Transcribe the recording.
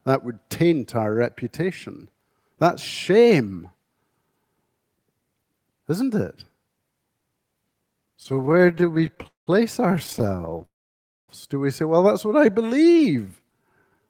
that would taint our reputation. That's shame, isn't it? So, where do we place ourselves? Do we say, well, that's what I believe?